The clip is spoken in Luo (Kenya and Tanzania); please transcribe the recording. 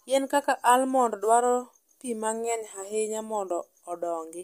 Yien kaka almond dwaro pi mang'eny ahinya mondo odongi.